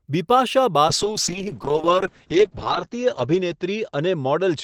બિપાશા બાસુ સિંહ ગ્રોવર એક ભારતીય અભિનેત્રી અને મોડલ